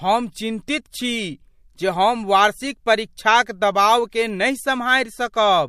हमरा चिंतित छी जे हम वार्षिक परीक्षाक दबावकेँ नहि सम्हारि सकब